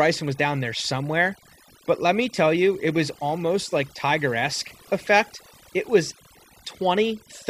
Bryson was down there somewhere, but let me tell you, it was almost like Tiger-esque effect. It was 20,